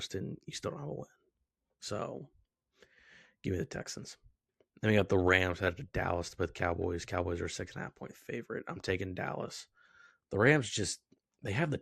and you still don't have a win. So give me the Texans. Then we got the Rams headed to Dallas the Cowboys. Cowboys are six and a half point favorite. I'm taking Dallas. The Rams just they have the